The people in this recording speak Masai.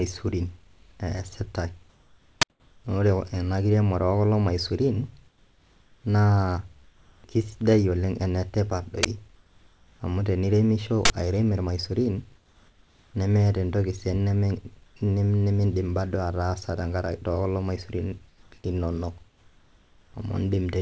oomaisurin eesitai. Wore enakitemore oo kulo maisurin, naa kaisidai oleng' enetipat doi, amu teniremisho airem ilmaisurin, nemeeta entoki sii nemed nimiindim bado ataasa too kulo maisurin linonok. Amu iindim